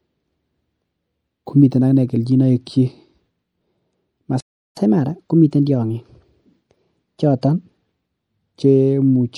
komiten agine kelchinoik. Masai Mara komiten cheimuche